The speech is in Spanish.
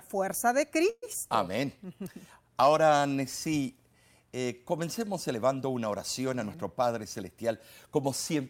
fuerza de Cristo. Amén. Ahora, sí, eh, comencemos elevando una oración a nuestro Padre Celestial, como siempre